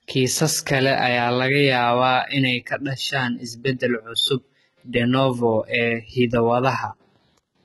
Kiisas kale ayaa laga yaabaa inay ka dhashaan isbeddel cusub (de novo) ee hidda-wadaha.